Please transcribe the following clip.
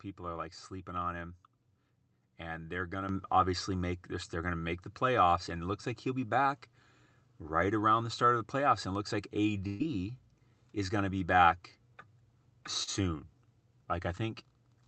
people are like sleeping on him. And they're gonna obviously make they're, they're gonna make the playoffs, and it looks like he'll be back right around the start of the playoffs. And it looks like AD is gonna be back soon. Like I think